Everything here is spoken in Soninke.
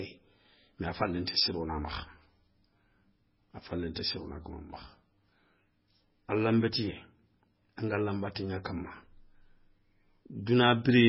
mais a falénti sirona makha. A falé nti sirona kama makha, alan bétiyé, angalanbaté gna kama, douna biréyé